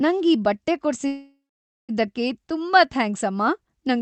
ನಂಗ್ ಈ ಬಟ್ಟೆ ಕೊಡ್ಸಿದ್ದಕ್ಕೆ ತುಂಬಾ ಥ್ಯಾಂಕ್ಸ್‌ ಅಮ್ಮ!